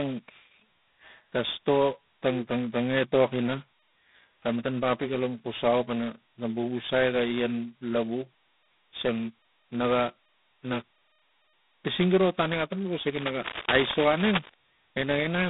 tang ta sto tang tang etok ina xematan bap rik xalapang xusau pana ta vuvusai ga lan labu xisang naga nak pising giro tanik atapux usigi naga aisok aneng e naga inang